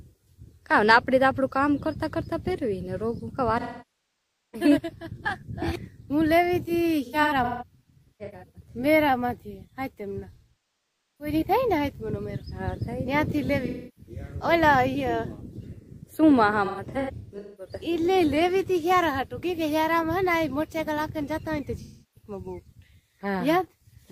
કાવ ને આપણે તો આપણું કામ કરતા કરતા પહેરવી ને રોગ કાવ પહેરવી હું લેવી હતી યારામાં મેરામાંથી મેરામાંથી હા તેમના પૂરી થઈ ને હાથમુનો મેર ત્યાંથી લેવી હતી ઓલા સુમાં હામાં થાય મેરો તો એ લઈ લેવી હતી યારા હાટું કે કે યાર આમ ને આ મોટરસાયકલ આખીને જતા હોય તો બહુ યાદ